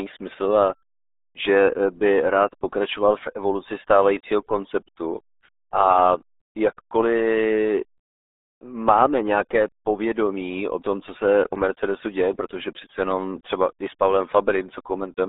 smysl a že by rád pokračoval v evoluci stávajícího konceptu. A jakkoliv máme nějaké povědomí o tom, co se u Mercedesu děje, protože přece jenom třeba i s Pavlem Fabrym, co komentujeme